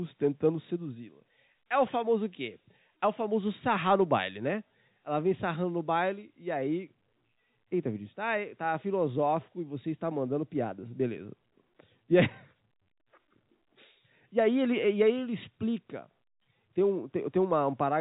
tentando seduzi-la. É o famoso quê? É o famoso sarrar no baile, né? Ela vem sarrando no baile e aí. Eita, vídeo, tá, tá filosófico e você está mandando piadas, beleza. E aí. E aí ele, e aí ele explica. Tem, um, tem, tem uma, um parágrafo